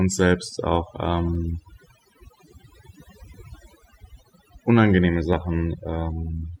uns selbst auch ähm, unangenehme Sachen ähm,